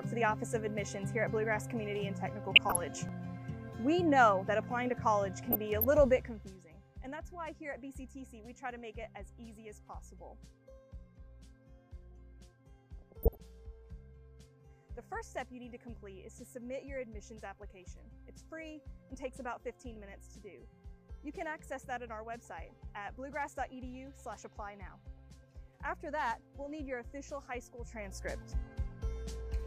for the Office of Admissions here at Bluegrass Community and Technical College. We know that applying to college can be a little bit confusing, and that's why here at BCTC we try to make it as easy as possible. The first step you need to complete is to submit your admissions application. It's free and takes about 15 minutes to do. You can access that at our website at bluegrass.edu slash apply now. After that, we'll need your official high school transcript.